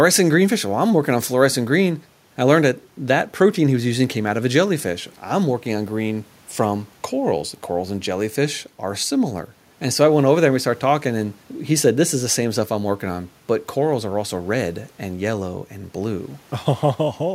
fluorescent green fish. Well, I'm working on fluorescent green. I learned that that protein he was using came out of a jellyfish. I'm working on green from corals. Corals and jellyfish are similar. And so I went over there and we started talking, and he said, This is the same stuff I'm working on, but corals are also red and yellow and blue. Oh,